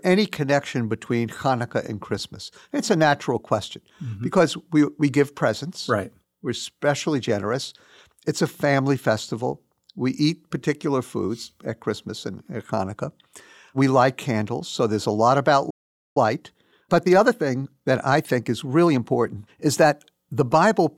any connection between Hanukkah and Christmas? It's a natural question mm-hmm. because we, we give presents. Right. We're especially generous. It's a family festival. We eat particular foods at Christmas and at Hanukkah. We light candles, so there's a lot about light. But the other thing that I think is really important is that the Bible